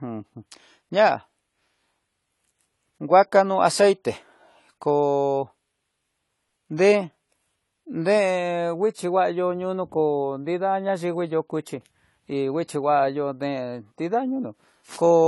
ña nguakano aceite, kode nde nguixhi ngua yo ñoño kó nrida ña nrivii yo cuchi, hí nguixhi ngua ñoo dee, tidaño kó